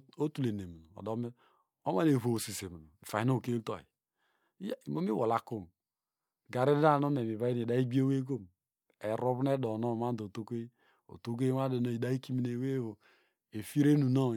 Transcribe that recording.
otulehinemunu odomo onwanevowsisemunu ifanynown okeltoyi iya imomiwolakom garina numemivoyino idamuagbye oweykom? Erovnu esien nonwmando oyiotokoyi otokoyi maduna maduneni efirenunown eriuno